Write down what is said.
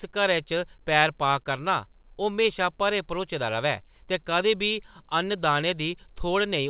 घरै च पैर पा करनां, ओह्‌‌ म्हेशां भरे-भरोचे दा र'वै ते कदें बी अन्न-दाने दी थोड़ नेईं